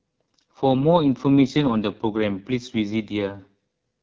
for more information on the programme please visit here